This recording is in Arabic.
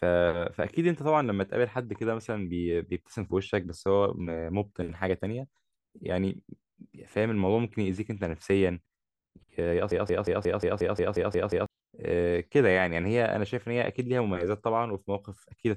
فاكيد انت طبعا لما تقابل حد كده مثلا بي... بيبتسم في وشك بس هو م- مبطن حاجه تانية يعني فاهم الموضوع ممكن يأذيك انت نفسيا آه، يأثر آه، كده يعني يعني هي انا شايف ان هي اكيد ليها مميزات طبعا وفي مواقف اكيد